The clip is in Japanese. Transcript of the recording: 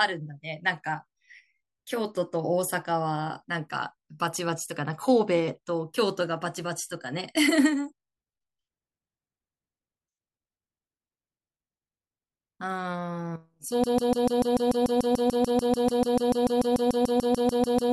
るんだね。なんか、京都と大阪は、なんか、バチバチとかな、神戸と京都がバチバチとかね。うーん、そ